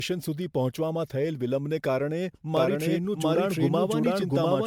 station સુધી પહોંચવામાં થયેલ વિલંબને કારણે મારી ટ્રેનનું જોડાણ ગુમાવાની ચિંતામાં